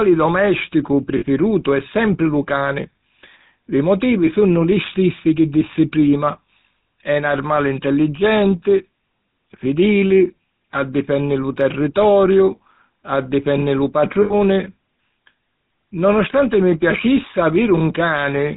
domèsticu prifirutu è sempri lu cani. Li motivi sunnu li stissi chi dissi prima: è 'n armali intelligenti, fidili, addifenni lu territoriu, addifenni lu patruni. Nonostanti mi piacissi aviri un cani,